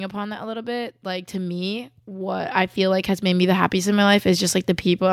upon that a little bit, like to me, what I feel like has made me the happiest in my life is just like the people